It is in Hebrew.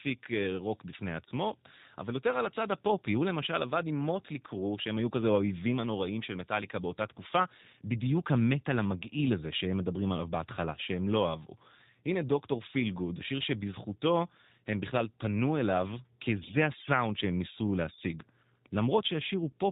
מפיק אה, רוק בפני עצמו, אבל יותר על הצד הפופי. הוא למשל עבד עם מוטלי קרו, שהם היו כזה האויבים הנוראים של מטאליקה באותה תקופה, בדיוק המטאל המגעיל הזה שהם מדברים עליו בהתחלה, שהם לא אהבו. הנה דוקטור פילגוד, השיר שבזכותו הם בכלל פנו אליו, כי זה הסאונד שהם ניסו להשיג. למרות שהשיר הוא פופי